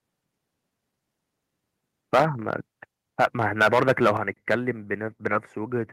فاهمك لا، ما احنا برضك لو هنتكلم بن- بنفس وجهة